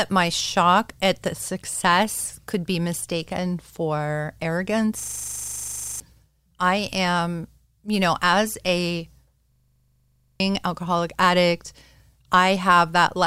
my shock at the success could be mistaken for arrogance I am, you know, as a alcoholic addict, I have that